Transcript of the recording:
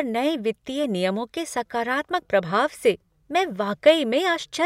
नए वित्तीय नियमों के सकारात्मक प्रभाव से मैं वाकई में